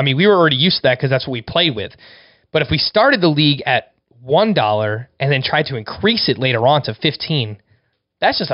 mean, we were already used to that because that's what we played with. But if we started the league at $1 and then tried to increase it later on to 15, that's just a